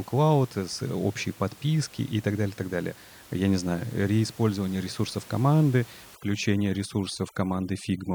Cloud, э, с э, общей подписки и так далее, так далее. Я не знаю, реиспользование ресурсов команды, включение ресурсов команды Figma